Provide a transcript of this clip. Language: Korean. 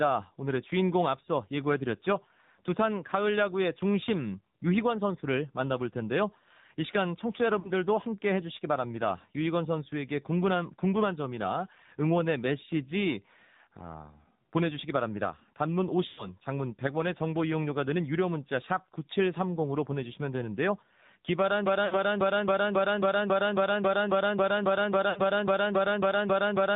오늘의 주인공 앞서 예고해드렸죠. 두산 가을야구의 중심 유희관 선수를 만나볼 텐데요. 이 시간 청취자 여러분들도 함께 해주시기 바랍니다. 유희관 선수에게 궁금한, 궁금한 점이나 응원의 메시지 아, 보내주시기 바랍니다. 단문 50원, 장문 100원의 정보 이용료가 되는 유료 문자 샵 9730으로 보내주시면 되는데요. 기발한